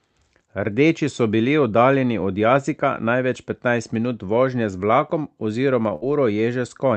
Rdeči so bili oddaljeni od Jazika največ petnajst minut vožnje z vlakom oziroma uro ježe s